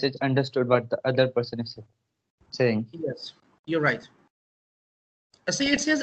understood what the other person is saying yes you're right uh, see it says